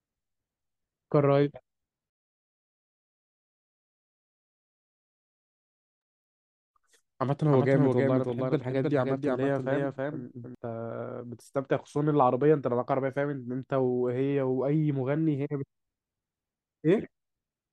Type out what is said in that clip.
كان رايق عامة هو جامد والله انا بحب الحاجات دي عامة اللي هي فاهم انت بتستمتع خصوصا العربية انت لو معاك عربية فاهم إن انت وهي واي مغني هي بت... ايه